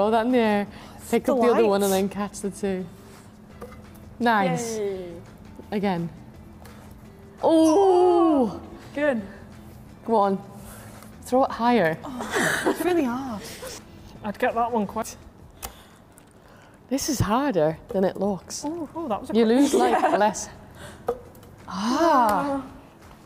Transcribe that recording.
that in the air, pick up the other one and then catch the two. Nice. Yay. Again. Oh! Go on. Throw it higher. Oh, it's really hard. I'd get that one quite. This is harder than it looks. Oh, oh that was You lose like yeah. less. Ah.